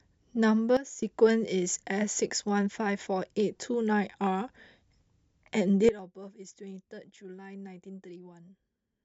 number sequence is S six one five four eight two nine R and date of birth is twenty third July nineteen thirty one